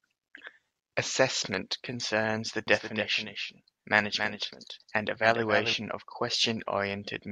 Assessment concerns the definition, management, and evaluation of question-oriented